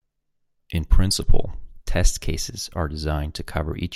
In principle, test cases are designed to cover each